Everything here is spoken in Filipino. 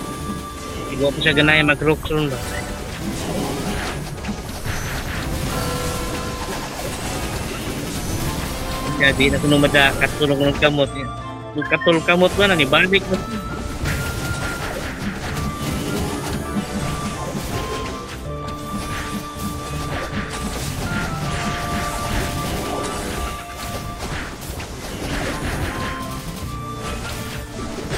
gue bisa genai sama krukrun dong jadi aku nomor dah katul kamut ya katul kamut mana nih balik